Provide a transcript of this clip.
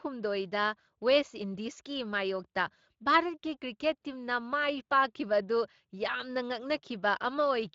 ꯃꯔꯐꯨꯍꯨꯝꯗꯣꯢꯗ ꯋꯦꯁ ꯏꯟꯗꯤꯖꯀꯤ ꯃꯥꯢꯌꯣꯛꯇ ꯚꯥꯔꯠꯀꯤ ꯀ꯭ꯔꯤꯀꯦꯠ ꯇꯤꯝꯅ ꯃꯥꯏꯄꯥꯛꯈꯤꯕ ꯑꯗꯨ ꯌꯥꯝꯅ ꯉꯛꯅꯈꯤꯕ ꯑꯃ ꯑꯣꯏꯈꯤ!